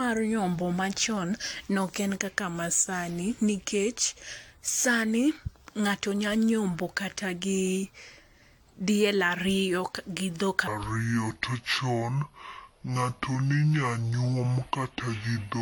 ar nyombo machon nok en kaka masani nikech sani ng'ato nyalo nyombo kata gi diel ariyo gi dhok ariyo to chon ng'ato ni nyalo nyuom kata go dho